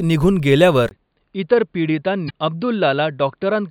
निघून गेल्यावर इतर पीडितांनी अब्दुल्लाला डॉक्टरांकडे